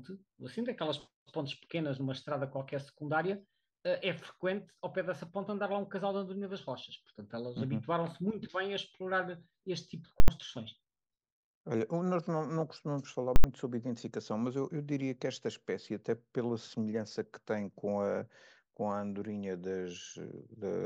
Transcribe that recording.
assim daquelas pontes pequenas numa estrada qualquer secundária, eh, é frequente ao pé dessa ponta andar lá um casal de Andorinha das Rochas. Portanto, elas uhum. habituaram-se muito bem a explorar este tipo de construções. Olha, nós não, não costumamos falar muito sobre identificação, mas eu, eu, diria que esta espécie, até pela semelhança que tem com a, com a andorinha das,